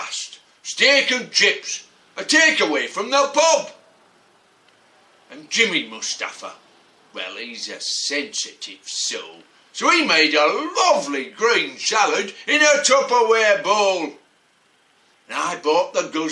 repast, steak and chips, a takeaway from the pub. And Jimmy Mustafa, well, he's a sensitive soul, so he made a lovely green salad in a Tupperware bowl. And I bought the